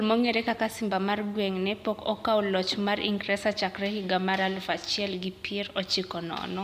mong`ere kaka simba mar gweng`ne pok okawo loch mar Ingresa chakre higa mar aluf achiel gi pier ochiko nono.